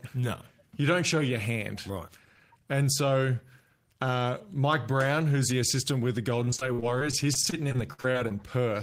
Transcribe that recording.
No. You don't show your hand. Right. And so uh, Mike Brown, who's the assistant with the Golden State Warriors, he's sitting in the crowd in Perth